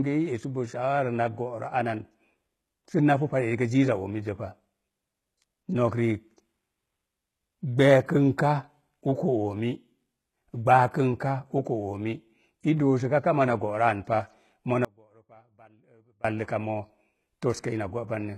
i esubo na go'rə anan, sə na pupaz, ekigə ziiza oomizə pa. Nok riik, gbeekənka, uko oomi, gbaakənka uko oomi, i dosəka ka mona go'ra anpa, mona balləka moo, toska ina go'pandə.